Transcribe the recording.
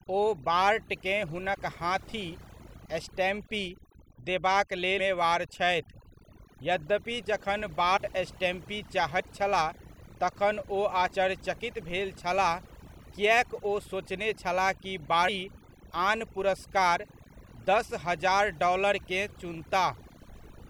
ओ बार्टकेँ हुनक हाथी, स्टैम्पी, देबाक लेल जिम्मेवार छथि, यद्यपि जखन बार्ट स्टैम्पी चाहैत छलाह तखन ओ आश्चर्यचकित भेल छलाह किएक ओ सोचने छलाह कि बार्टी आन पुरस्कार, दस हजार डॉलरकेँ चुनताह।